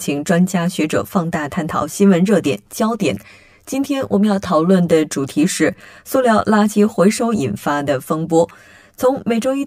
请专家学者放大探讨新闻热点焦点。今天我们要讨论的主题是塑料垃圾回收引发的风波。从每周一